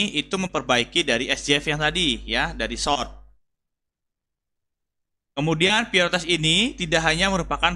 itu memperbaiki dari SJF yang tadi, ya, dari sort. Kemudian prioritas ini tidak hanya merupakan